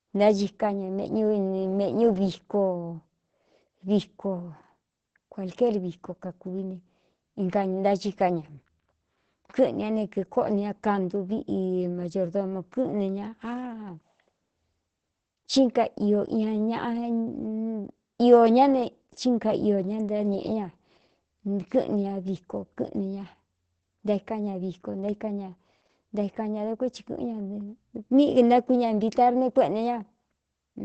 Ntácika ña ꞌñ mꞌñu viko viko kuālquieér víko kakūví ne anáchíka ña kɨ́ꞌɨnɨ ñá ne kīkóꞌoni ña kandu vi i maordomo kɨ́ꞌnɨ ña áhíaañiō ñá ne chin ka iō ñá ntá ñēꞌe ñakɨꞌn ɨ ñntaíkan ña víko ntaíka ña ntaíka ñada kué thi kɨ̄ꞌɨ́n ñaɨ míintákui ña nvitar ne kueꞌne ñara